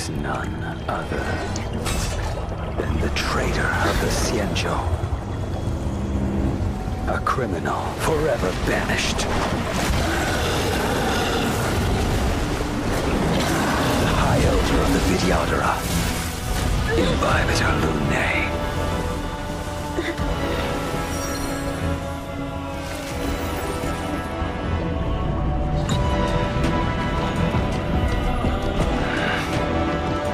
none other the traitor of the Xianzhou, A criminal forever banished. The High Elder of the Vidyadhara. Imbibitor Lunae.